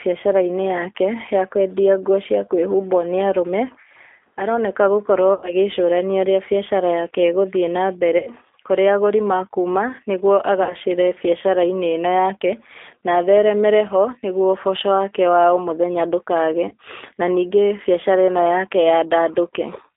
biacara-inĩ yake ya kwendia nguo cia kwĩhumbwo nĩ arũme. Aroneka gũkorwo agĩcũrania ũrĩa biacara yake ĩgũthiĩ na mbere kũrĩa agũri makuma nĩguo agacĩre biacara-inĩ ĩno yake na atheremere ho nĩguo ũboco wake wa o mũthenya ndũkage na ningĩ biacara ĩno yake yandandũke.